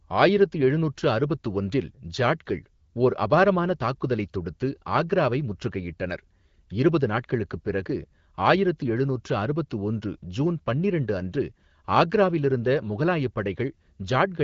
ஆயிரத்து எழுநூற்று அறுபத்து ஒன்றில் ஜாட்கள் ஓர் அபாரமான தாக்குதலைத் தொடுத்து ஆக்ராவை முற்றுகையிட்டனர், இருபது நாட்களுக்குப் பிறகு ஆயிரத்து எழுநூற்று அறுபத்து ஒன்று ஜூன் பன்னிரண்டு அன்று ஆக்ராவில் இருந்த முகலாயப் படைகள் ஜாட்களிடம்